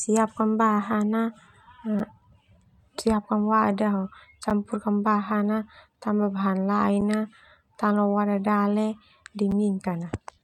Siapkan bahan siapkan wadah na wadah campur bahan tambah bahan lain tao leo kulkas dale dinginkan.